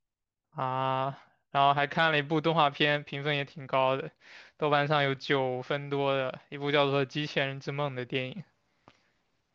啊，然后还看了一部动画片，评分也挺高的，豆瓣上有九分多的一部叫做《机器人之梦》的电影